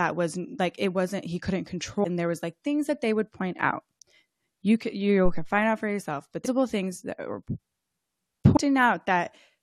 that was like it wasn't he couldn't control and there was like things that they would point out. You could you can find out for yourself, but visible things that were pointing out that